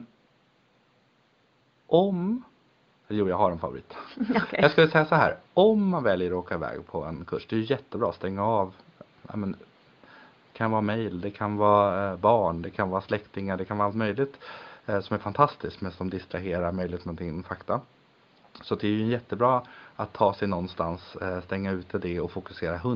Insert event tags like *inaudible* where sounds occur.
om Jo, jag har en favorit. *laughs* Okay. Jag skulle säga så här, om man väljer att åka iväg på en kurs, det är jättebra att stänga av kan vara mejl, det kan vara eh, barn, det kan vara släktingar, det kan vara allt möjligt eh, som är fantastiskt men som distraherar möjligt med din fakta. Så det är ju jättebra att ta sig någonstans, eh, stänga ute det och fokusera